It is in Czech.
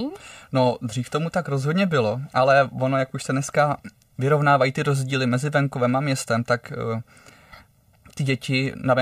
No, dřív tomu tak rozhodně bylo, ale ono, jak už se dneska vyrovnávají ty rozdíly mezi venkovem a městem, tak eh, ty děti na